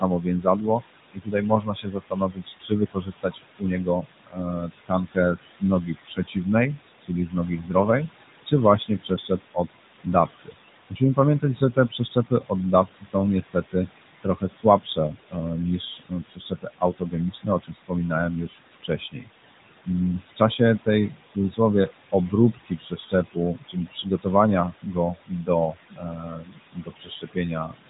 samo więzadło i tutaj można się zastanowić, czy wykorzystać u niego e, tkankę z nogi przeciwnej, czyli z nogi zdrowej, czy właśnie przeszczep od dawcy. Musimy pamiętać, że te przeszczepy od dawcy są niestety trochę słabsze e, niż przeszczepy autogeniczne, o czym wspominałem już wcześniej. Mm, w czasie tej w cudzysłowie obróbki przeszczepu, czyli przygotowania go do, e, do przeszczepienia